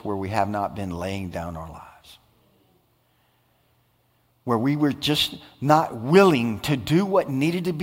where we have not been laying down our lives. Where we were just not willing to do what needed to be